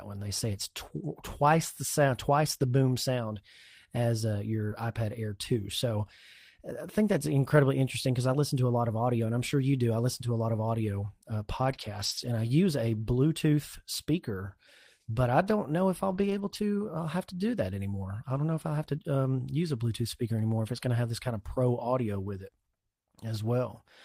one. They say it's tw- twice the sound, twice the boom sound as uh, your iPad Air 2. So I think that's incredibly interesting because I listen to a lot of audio, and I'm sure you do. I listen to a lot of audio uh, podcasts, and I use a Bluetooth speaker, but I don't know if I'll be able to. I'll uh, have to do that anymore. I don't know if I'll have to um, use a Bluetooth speaker anymore if it's going to have this kind of pro audio with it as well.